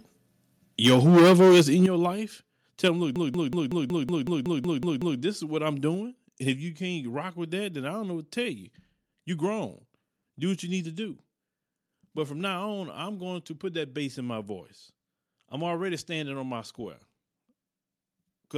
your whoever is in your life, tell them, look, this is what I'm doing. And if you can't rock with that, then I don't know what to tell you. You grown. Do what you need to do. But from now on, I'm going to put that bass in my voice. I'm already standing on my square.